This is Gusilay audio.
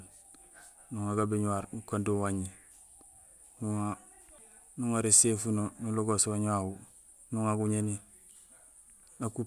nuŋa gabéñuwar nukando waañi, nuŋa éséfuno nulogoos waaŋ wawu, nuŋa guñéni nak